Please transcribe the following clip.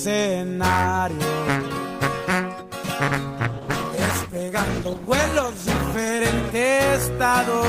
escenarios pegando vuelos diferentes estado.